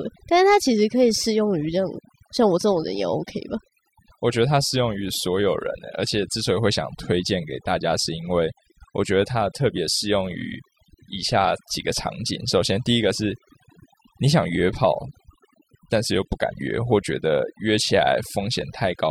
但是它其实可以适用于这样，像我这种人也 OK 吧？我觉得它适用于所有人，呢，而且之所以会想推荐给大家，是因为我觉得它特别适用于以下几个场景。首先，第一个是你想约炮，但是又不敢约，或觉得约起来风险太高，